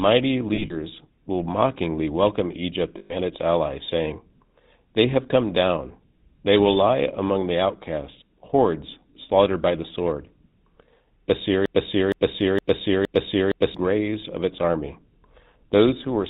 mighty leaders will mockingly welcome Egypt and its allies, saying, They have come down. They will lie among the outcasts, hordes slaughtered by the sword. Assyria graves of its army, those who were